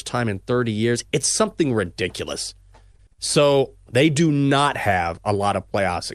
time in 30 years. It's something ridiculous. So they do not have a lot of playoff